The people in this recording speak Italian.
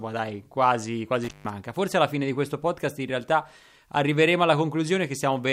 dai, quasi, quasi manca. Forse alla fine di questo podcast in realtà arriveremo alla conclusione che siamo